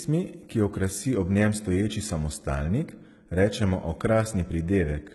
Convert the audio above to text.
ki okrasi ob njem stoječi samostalnik, rečemo okrasni pridevek.